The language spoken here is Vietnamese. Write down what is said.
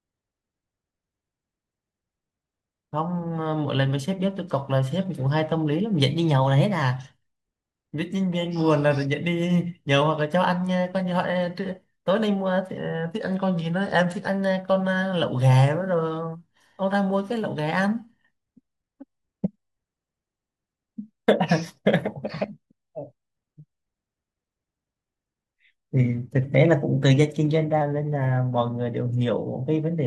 không ờ, mỗi lần với sếp biết tôi cọc là sếp cũng hay tâm lý lắm dẫn đi nhậu là hết à biết nhân viên buồn là dẫn đi nhậu hoặc là cho ăn nha con như họ ờ, tr- tối nay mua thích, thích ăn con gì đó em thích ăn ờ, con ờ, lẩu gà đó rồi ông ra mua cái lẩu gà ăn thì thực tế là cũng từ dân kinh doanh ra nên là mọi người đều hiểu cái vấn đề